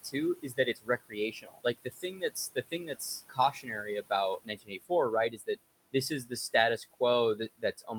too is that it's recreational. Like the thing that's the thing that's cautionary about 1984, right, is that this is the status quo that, that's almost